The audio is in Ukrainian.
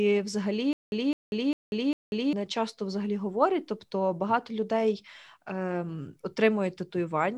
взагалі не часто взагалі говорять. Тобто багато людей е, ем, отримують татуювання,